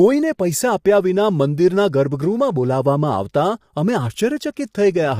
કોઈને પૈસા આપ્યા વિના મંદિરના ગર્ભગૃહમાં બોલાવવામાં આવતા અમે આશ્ચર્યચકિત થઈ ગયા